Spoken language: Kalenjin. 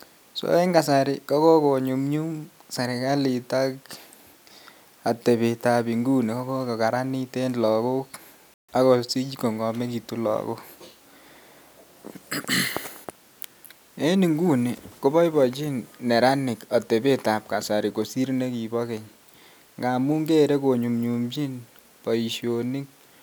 so en kasari ko kokonyumnyum serikalit ak atebeta nguni ko kokokaranit en lagok akosich kong'omekitu lagok, en nguni koboiboenjin neranik atebetab kasari kosir nekibo keny ngamun kere konyumnyumchin boisionik